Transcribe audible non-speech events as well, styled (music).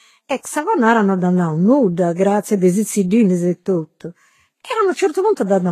e sa connada non dd'at nau nudda, gratzias de is (unintelligible) e totu. E unu certu puntu dd'at